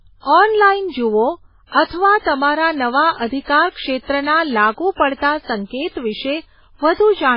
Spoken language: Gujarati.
ઓનલાઇન જુઓ અથવા તમારા નવા અધિકારક્ષેત્રના લાગુ પડતા સંકેત વિશે વધુ